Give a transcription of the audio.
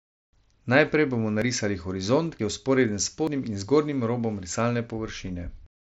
Najprej bomo narisali horizont, ki je vzporeden s spodnjim in zgornjim robom risalne površine.